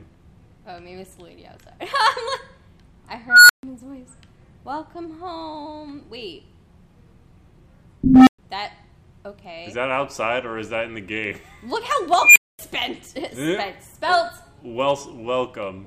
Oh, maybe it's the lady outside. I heard woman's voice. Welcome home. Wait. That okay. Is that outside or is that in the game? Look how welcome spent. Eh? spent. Spelt. Well, welcome.